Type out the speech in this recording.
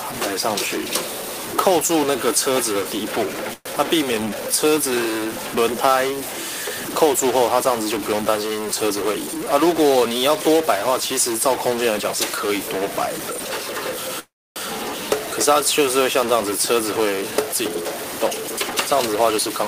摆上去，扣住那个车子的底部，它避免车子轮胎扣住后，它这样子就不用担心车子会移。啊，如果你要多摆的话，其实照空间来讲是可以多摆的。可是它就是会像这样子，车子会自己动，这样子的话就是刚